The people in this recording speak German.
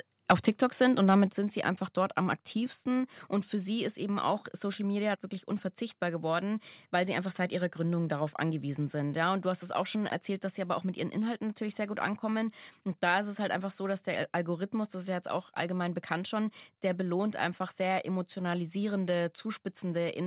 auf TikTok sind und damit sind sie einfach dort am aktivsten. Und für sie ist eben auch Social Media wirklich unverzichtbar geworden, weil sie einfach seit ihrer Gründung darauf angewiesen sind. Ja, und du hast es auch schon erzählt, dass sie aber auch mit ihren Inhalten natürlich sehr gut ankommen. Und da ist es halt einfach so, dass der Algorithmus, das ist ja jetzt auch allgemein bekannt schon, der belohnt einfach sehr emotionalisierende, zuspitzende